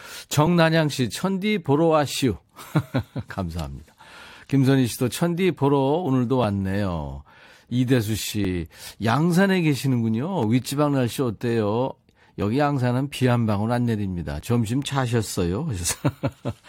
정난양 씨, 천디 보러 와시오. 감사합니다. 김선희 씨도 천디 보러 오늘도 왔네요. 이대수 씨, 양산에 계시는군요. 윗지방 날씨 어때요? 여기 양산은 비 한 방울 안 내립니다. 점심 차셨어요?